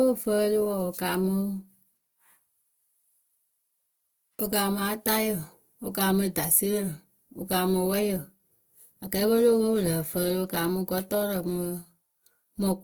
we pɨ fǝǝlɨ wǝǝ pɨ kaamɨ, pɨ kaamɨ atayǝ, pɨ kaamɨ adsɩrǝ, pɨ kaamɨ wɛɛyǝ. Akɛɛpǝ le epǝ we pɨ lǝǝ fǝǝlɨ pɨ kaamɨ gɔtɔɔrǝ mɨ mɨ